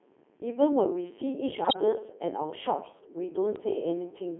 even when we see each others at our shops we don't say anything